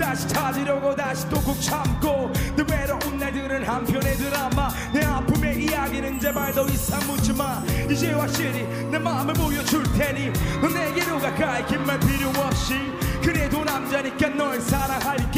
다시 찾으려고 다시 또 꾹 참고 늘 외로운 날들은 한편의 드라마 내 앞에 이야기는 제발 더 이상 묻지마 이제 확실히 내 마음을 보여줄 테니 너 내게로 가까이 긴말 필요 없이 그래도 남자니까 널 사랑할게